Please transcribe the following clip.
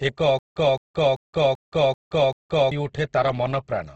ଏକ ହୋଇଉଠେ ତା'ର ମନ ପ୍ରାଣ ।